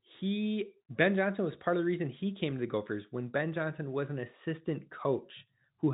he Ben Johnson was part of the reason he came to the Gophers when Ben Johnson was an assistant coach who